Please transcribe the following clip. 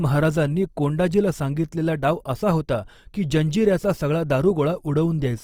महाराजांनी कोंडाजीला सांगितलेला डाव असा होता कि जंजीऱ्याचा सगळा दारू गोळा उडवून द्यायचा.